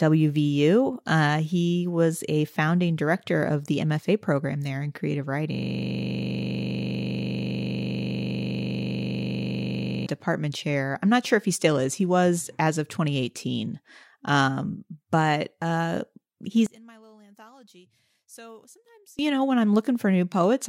WVU. Uh, he was a founding director of the MFA program there in creative writing. department chair. I'm not sure if he still is. He was as of 2018. Um, but uh, he's in my little anthology. So sometimes, you know, when I'm looking for new poets,